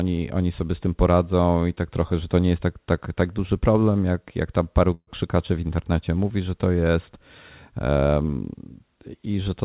oni, oni sobie z tym poradzą i tak trochę, że to nie jest tak, tak, tak duży problem, jak, jak tam paru krzykaczy w internecie mówi, że to jest um, i że to